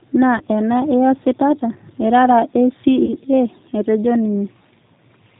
Naa ena iyasitata irara ACEA," Etejo ninye.